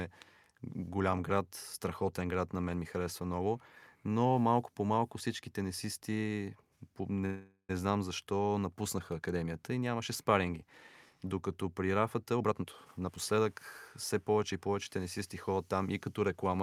е голям град, страхотен град, на мен ми харесва много. Но малко по малко всички тенисисти не знам защо напуснаха академията и нямаше спаринги. Докато при Рафата обратното. Напоследък все повече и повече тенисисти ходят там и като реклама,